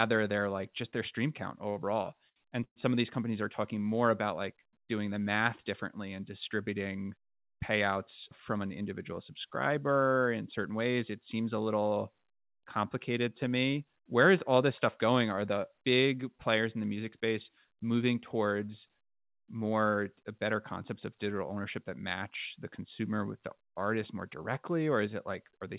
rather they're like just their stream count overall. And some of these companies are talking more about like doing the math differently and distributing payouts from an individual subscriber in certain ways. It seems a little complicated to me. Where is all this stuff going? Are the big players in the music space moving towards more uh, better concepts of digital ownership that match the consumer with the artists more directly or is it like are they